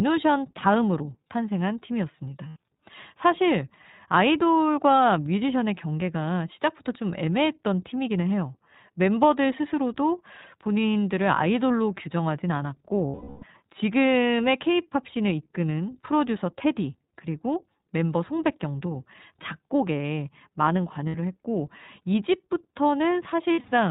진우션 다음으로 탄생한 팀이었습니다. 사실 아이돌과 뮤지션의 경계가 시작부터 좀 애매했던 팀이기는 해요. 멤버들 스스로도 본인들을 아이돌로 규정하진 않았고 지금의 케이팝 씬을 이끄는 프로듀서 테디 그리고 멤버 송백경도 작곡에 많은 관여를 했고 이 집부터는 사실상